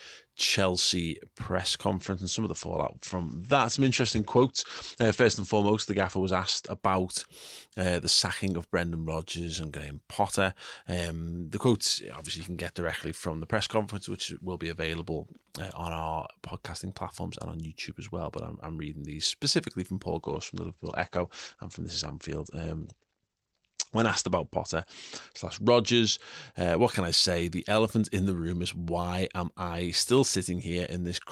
Chelsea press conference and some of the fallout from that. Some interesting quotes. Uh, first and foremost, the gaffer was asked about uh, the sacking of Brendan Rodgers and Graham Potter. Um, the quotes, obviously, you can get directly from the press conference, which will be available uh, on our podcasting platforms and on YouTube as well. But I'm, I'm, reading these specifically from Paul Gorst from the Liverpool Echo and from This Is Anfield. Um, when asked about Potter slash Rodgers, uh, what can I say? The elephant in the room is why am I still sitting here in this